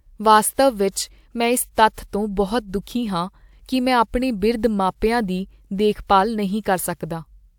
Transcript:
ਵਾਸਤਵ ਵਿਚ ਮੈਂ ਇਸ ਤੱਥ ਤੋਂ ਬਹੁਤ ਦੁਖੀ ਹਾਂ ਕਿ ਮੈਂ ਆਪਣੇ ਬਿਰਧ ਮਾਪਿਆਂ ਦੀ ਦੇਖਭਾਲ ਨਹੀਂ ਕਰ ਸਕਦਾ।